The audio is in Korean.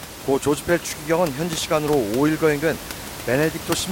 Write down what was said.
고 조지 펠 추기경은 현지 시간으로 5일 거행된 베네딕토 16세